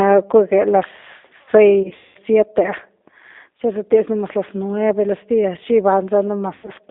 kú geel las seis, las siete ah chi rdutiasnu mes las nueve, las diez chi gybazanu maas las